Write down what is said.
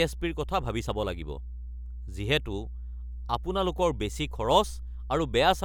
আই.এচ.পি.ৰ কথা ভাবি চাব লাগিব যিহেতু আপোনালোকৰ বেছি খৰচ আৰু বেয়া